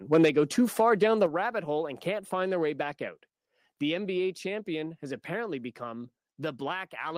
when they go too far down the rabbit hole and can't find their way back out. The NBA champion has apparently become the black Alex